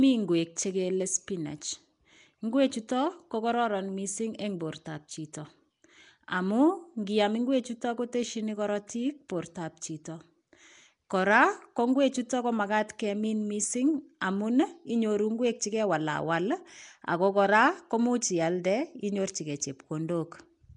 ng'wek chekele spinach . Ngwechuto ko kororon en bortab chito amun, ngiam ingwechuto kotesyin korotik bortab chito. Kora, ko ngwechuto komagat kemin mising. Amun, inyoru ng'wek chekewalawal, ako kora komuch ialde, inyorchikei chepkondok.